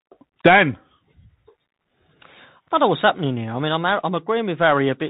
Dan. I don't know what's happening here. I mean, I'm I'm agreeing with Harry a bit